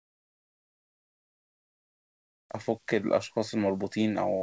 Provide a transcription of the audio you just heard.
أفك الأشخاص المربوطين أو